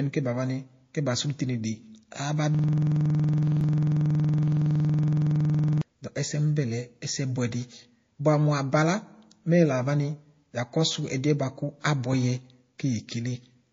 nv kɛba ram kɛbasʋ itenede ayaba dvyɛ ɛsɛnwbɛ lɛ ɛsɛmʋ bʋɛdi bʋa mʋ abala mɛ yɛla avani yakɔsʋ ɛdiɛ bʋakʋ abvɛyɛ keye kele